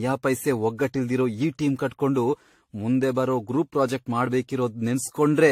ನಯಾಪೈಸೆ ಒಗ್ಗಟ್ಟಿಲ್ದಿರೋ ಈ ಟೀಮ್ ಕಟ್ಕೊಂಡು ಮುಂದೆ ಬರೋ ಗ್ರೂಪ್ ಪ್ರಾಜೆಕ್ಟ್ ಮಾಡ್ಬೇಕಿರೋದ್ ನೆನ್ಸ್ಕೊಂಡ್ರೇ